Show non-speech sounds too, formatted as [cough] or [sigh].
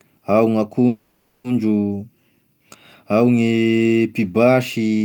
ao gn'akondro, ao gny [hesitation] pibasy,